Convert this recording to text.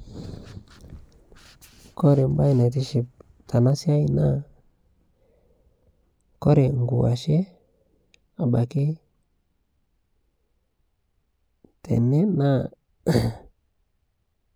kore mbai naitiship tanaa siai naa kore nguashee abakii tenee naa